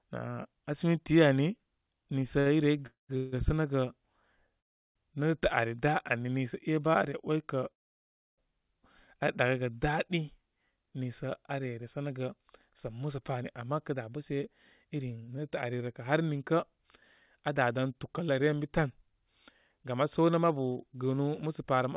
Nə' asmiti ani, niisə i rey gəsənəgə netətə' ari da ani niisə e'bə are 'way kə' are ɗakəgə daɗi nii sə are wesənəgə sə' musə pa ani. Ama kə da bəshe irin netətə' ari rə ka har nin kə' aa dā dan dukəl rə ryə ən bi tan. laam aa səwnə mabu gəənu musa pa rə. Mə